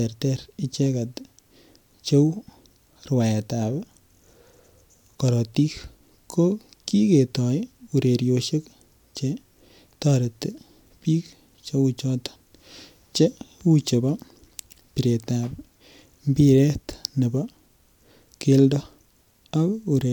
cheterter icheget cheu rwaetab korotik ko kiketoi urerioshek che toreti biik cheu choto che uu chebo piretab mbiret nebo keldo ak